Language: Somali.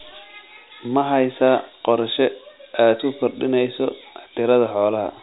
Ma haysaa qorshe aad ku kordhinayso tirada xoolaha?